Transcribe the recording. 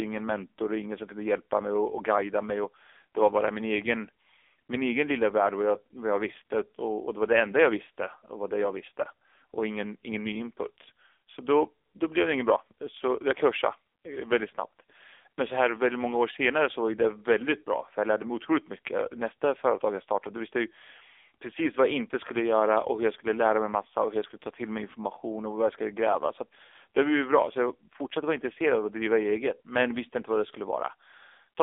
ingen mentor och ingen som kunde hjälpa mig och, och guida mig. Och det var bara min egen min egen lilla värld vad jag, vad jag visste och, och, det var det enda jag visste och vad det jag visste och ingen, ingen ny input. Så då, då blev det inget bra. Så jag kursade eh, väldigt snabbt. Men så här väldigt många år senare så var det väldigt bra, för jag lärde mig otroligt mycket. Nästa företag jag startade, då visste jag ju precis vad jag inte skulle göra och hur jag skulle lära mig massa och hur jag skulle ta till mig information och vad jag skulle gräva. Så att, det blev bra. Så jag fortsatte vara intresserad av att driva eget, men visste inte vad det skulle vara